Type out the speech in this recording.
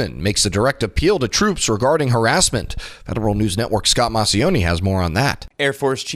makes a direct appeal to troops regarding harassment. Federal News Network Scott Maucione has more on that. Air Force Chief